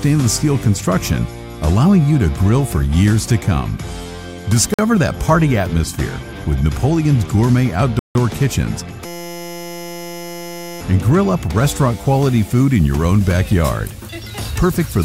stainless steel construction allowing you to grill for years to come. Discover that party atmosphere with Napoleon's gourmet outdoor kitchens and grill up restaurant quality food in your own backyard. Perfect for